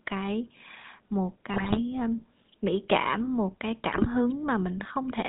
cái một cái um, mỹ cảm một cái cảm hứng mà mình không